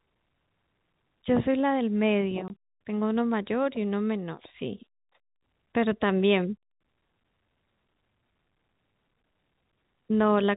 Yo soy la del medio, tengo uno mayor y uno menor, sí, pero también, no, la